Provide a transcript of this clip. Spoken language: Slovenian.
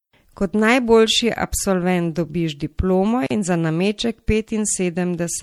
Kot najboljši absolvent dobiš diplomo in za nameček petinsedemdeset